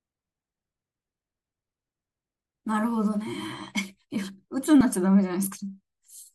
なるほどね。いや、鬱になっちゃダメじゃないですか。